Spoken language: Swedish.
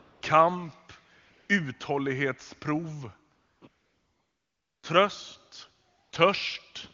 kamp, uthållighetsprov, tröst, törst,